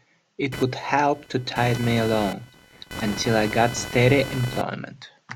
It would help to tide me along until I got steady employment.